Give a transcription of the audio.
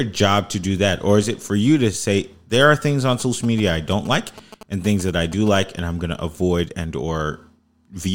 job to do that? Or is it for you to say, there are things on social media I don't like and things that I do like and I'm gonna avoid and or veer